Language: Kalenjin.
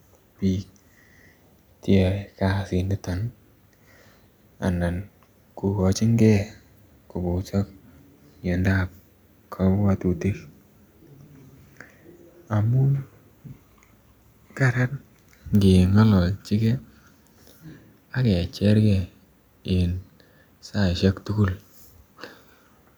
bik Che yoe kasiniton anan kokochingei kobosok miandap kabwatutik amun kararan ange ngololchige ak kecherengei en saisiek tugul